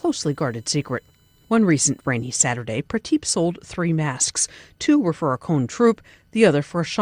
closely guarded secret. One recent rainy Saturday, Pratip sold three masks. Two were for a Khon troupe, the other for a